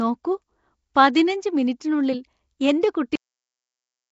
നോക്കൂ, പതിനഞ്ച് മിനിറ്റിനുള്ളിൽ എന്‍റെ കുട്ടിയുടെ